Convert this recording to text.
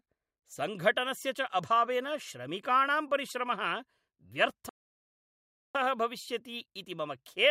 सङ्घटनस्य च अभावेन श्रमिकाणां परिश्रमः व्यर्थः भविष्यति इति मम खेदः